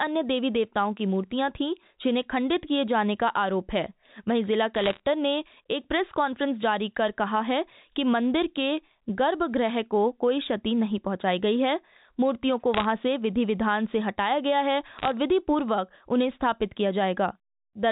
अन्य देवी देवताओं की मूर्तियां थीं जिन्हें खंडित किए जाने का आरोप है वहीं जिला कलेक्टर ने एक प्रेस कॉन्फ्रेंस जारी कर कहा है कि मंदिर के गर्भगृह को कोई क्षति नहीं पहुंचाई गई है मूर्तियों को वहां से विधि विधान से हटाया गया है और विधि पूर्वक उन्हें स्थापित किया जाएगा